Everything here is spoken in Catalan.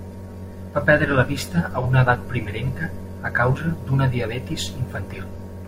Va perdre la vista a una edat primerenca a causa d'una diabetis infantil.